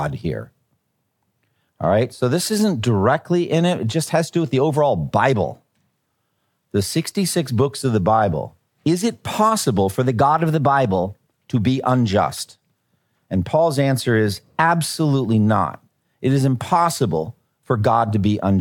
here. All right, so this isn't directly in it, it just has to do with the overall Bible, the 66 books of the Bible. Is it possible for the God of the Bible to be unjust? And Paul's answer is absolutely not. It is impossible for God to be